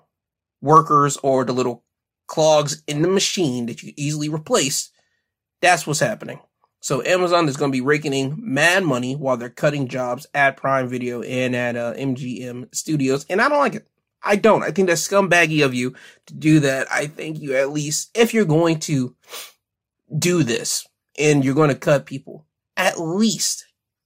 workers or the little clogs in the machine that you easily replace. That's what's happening. So Amazon is going to be raking in mad money while they're cutting jobs at Prime Video and at uh, MGM Studios, and I don't like it. I don't. I think that's scumbaggy of you to do that. I think you at least, if you're going to do this and you're going to cut people, at least